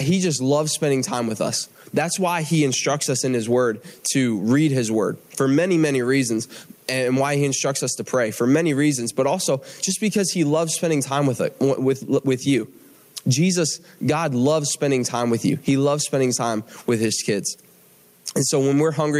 he just loves spending time with us. That's why he instructs us in his word to read his word for many, many reasons and why he instructs us to pray for many reasons, but also just because he loves spending time with, it, with, with you. Jesus, God loves spending time with you. He loves spending time with his kids. And so when we're hungry